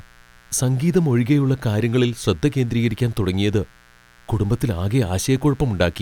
സംഗീതം ഒഴികെയുള്ള കാര്യങ്ങളിൽ ശ്രദ്ധ കേന്ദ്രീകരിക്കാൻ തുടങ്ങിയത് കുടുംബത്തിലാകെ ആശയക്കുഴപ്പമുണ്ടാക്കി.